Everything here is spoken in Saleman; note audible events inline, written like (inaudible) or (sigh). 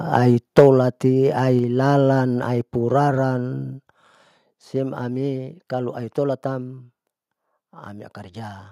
aitolati ailalan aimuraran siam ame kalo aitolatam, (hesitation) amikarjaam